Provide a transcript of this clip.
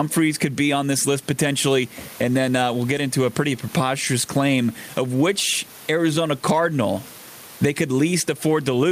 Humphries could be on this list potentially. And then uh, we'll get into a pretty preposterous claim of which Arizona Cardinal they could least afford to lose